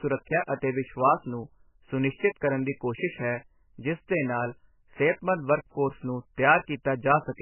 ਸੁਰੱਖਿਆ ਅਤੇ ਵਿਸ਼ਵਾਸ ਨੂੰ ਸੁਨਿਸ਼ਚਿਤ ਕਰਨ ਦੀ ਕੋਸ਼ਿਸ਼ ਹੈ ਜਿਸ ਦੇ ਨਾਲ ਸਿਹਤਮੰਦ ਵਰਕਫੋਰਸ ਨੂੰ ਤਿਆਰ ਕੀਤਾ ਜਾ ਸਕੇ।